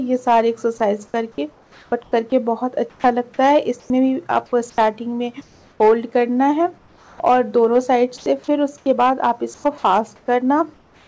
ये सारे एक्सरसाइज करके बट करके बहुत अच्छा लगता है इसमें भी आपको स्टार्टिंग में होल्ड करना है और दोनों साइड से फिर उसके बाद आप इसको फास्ट करना